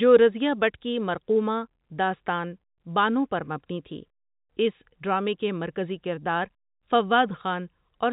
جو رضیہ بٹ کی مرقُومہ داستان بانو پر مبنی تھی اس ڈرامے کے مرکزی کردار فوّاد خان اور